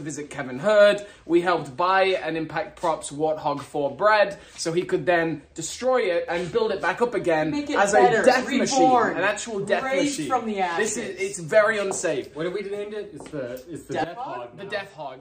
visit Kevin Hurd, we helped buy an Impact Props Warthog 4 Brad so he could then destroy it and build it back up again as better. a death Reborn. machine, an actual death Raised machine. from the ashes. This is it's very unsafe. What have we named it? It's the it's the Death, death Hog. hog the Death Hog,